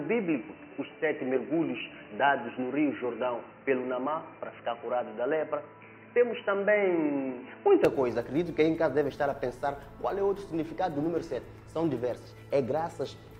bíblico, os sete mergulhos dados no Rio Jordão pelo Namá para ficar curado da lepra. Temos também muita coisa, acredito que aí em casa deve estar a pensar qual é outro significado do número 7. São diversos. É graças